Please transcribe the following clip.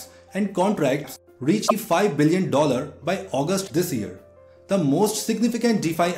and contracts reached $85 billion by August this year. The most significant DeFi